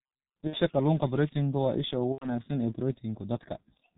Isha Kalluunka Proteinku waa isha ugu wanaagsan ee borotiinka dadka.